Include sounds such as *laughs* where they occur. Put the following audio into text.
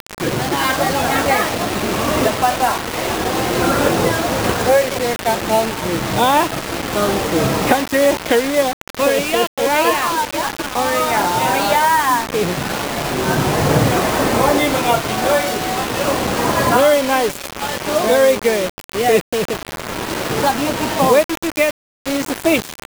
Manal, ba? Where is your country? Country. Country? Korea? Korea, *laughs* Korea. Korea. Korea. Very nice. Very good. Yes. *laughs* It's a beautiful. Where did you get these fish?